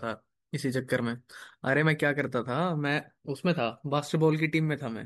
था इसी चक्कर में अरे मैं क्या करता था मैं उसमें था बास्केटबॉल की टीम में था मैं